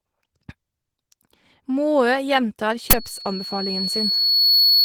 Maaø gjentar kjøpsanbefalingen sin.